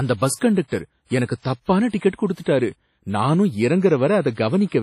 அந்த bus conductor எனக்கு தப்பான டிக்கெட் கொடுத்துட்டாரு, நானும் இறங்கற வரை அத கவனிக்கவே